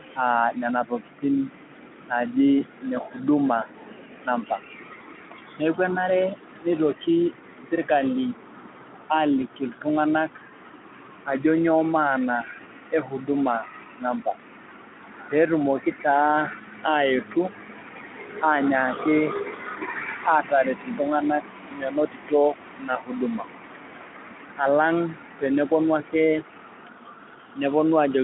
nena tokiting naji ne huduma number. Neeku enare nitoki sirkali aliki iltung'anak ajo nyoo maana e huduma number. Petumoki taa aetu, anyaki ataret iltung'anak menotito ina huduma. Alang' teneponu ake neponu ajoki